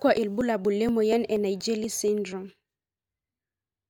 ibulabul lemoyian e Naegeli syndrome?